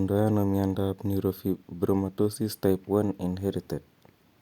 ano miondo ap neurofibromatosis type 1 inherited?